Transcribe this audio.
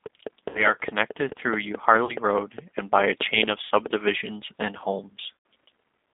connected through Euharlee Road, and by a chain of subdivisions and homes.